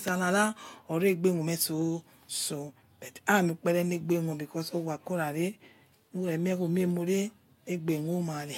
sallah ra oregbe naume soso but anaoi ukpere negbe mume owokhakorare ukhamiumi emure egbemuma